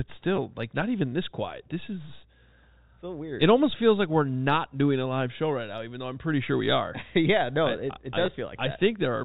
but still, like not even this quiet. This is so weird. It almost feels like we're not doing a live show right now, even though I'm pretty sure we are. yeah, no, I, it, it, does I, feel like. I that. think there are